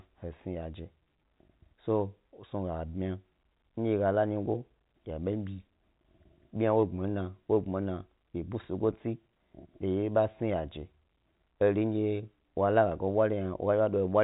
he sni yaje so snug a bmiya ndye yi gala nyigo, ya ɓabi bi he wo gna ena wo gni ena, yi busugo tsi dye yi ɓa zhi yi sni yaje, eri ndye wa lag age ewo bwari gna dye w aba do yi